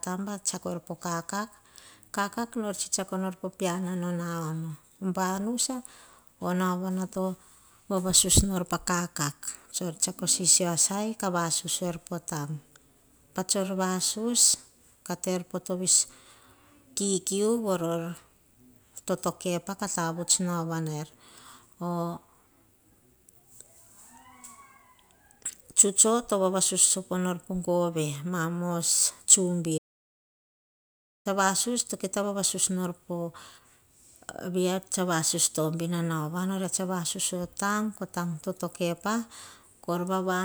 pataba. Tsiako poh kakak. Kakak nor tsetsako poh pianono na ono. Oh banusa to vavana susnor pa kakak, tsor tsiako sisio asai kah vasus er. Pa tsor vasus, kah te er poh tavis kikiu totoki kah tavuts nauva na er. Koh tsutso to vava sus sopo noi poh gove koh mos tsubiri. tsor va sus oria tsa kita vasus tabun a nauvana oria tsa vusus oh tang totokepa. Koi vavan